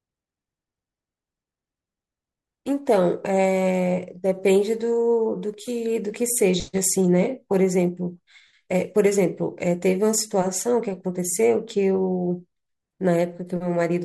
Então, é, depende do, do que do que seja, assim, né? Por exemplo, é, por exemplo, é, teve uma situação que aconteceu que eu, na época que o meu marido